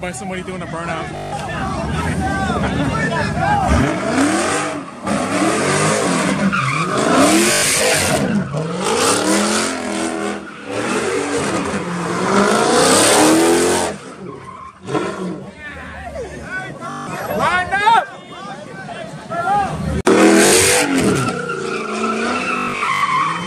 by somebody doing a burnout.